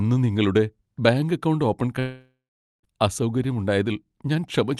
ഇന്ന് നിങ്ങളുടെ bank account open അസൗകര്യമുണ്ടായതിൽ ഞാൻ ക്ഷമ